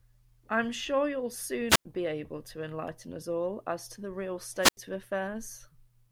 I'm sure you'll soon be able to enlighten us all as to the real state of affairs.